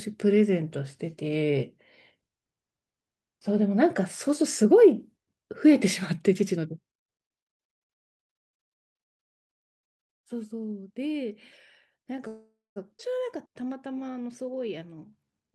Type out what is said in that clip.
年プレゼントしてて、そう、でもなんか、そうそう、すごい増えてしまって、父の。そうそう。で、なんか、はなんか、たまたま、あの、すごい、あの、